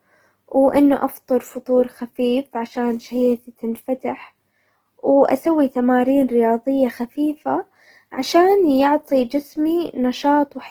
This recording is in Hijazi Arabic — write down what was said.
وانه افطر فطور خفيف عشان شهيتي تنفتح، واسوي تمارين رياضية خفيفة عشان يعطي جسمي نشاط